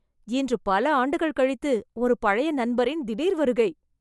இன்று பல ஆண்டுகள் கழித்து ஒரு பழைய நண்பரின் திடீர் வருகை